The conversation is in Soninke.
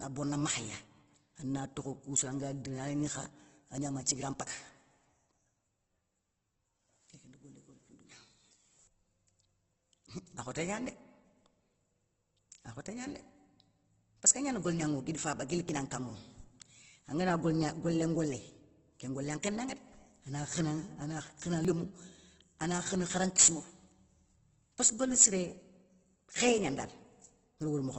a bona makhaya ana tokho koussounou, anga diréné anagni kha, agnama nthiguira mpaga. Nké ké ndi golé ké wori koundougna. Hummmm akhoté gnani dé, akhoté gnani dé, passka agnani golignaŋa wo guili faba, guili kinkaŋa wo, angana goligna, golén ngolé, kén ngolé ya khénaŋa dé, ana khénaŋa ana khénaŋa lémou, ana khénou khara nkissimérou, passkeu goli siré khéyé gnane dal, ngari wori mokho